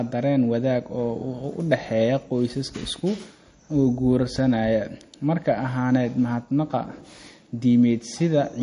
dareen wadaag ah oo u dhexeeya qoysaska is guursanayo. Marka labaad, mahadnaqa sida